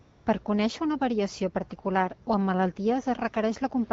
Per conèixer una variació particular o en malalties es requereix la